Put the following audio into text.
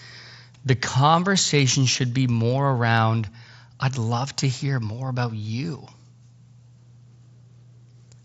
the conversation should be more around I'd love to hear more about you.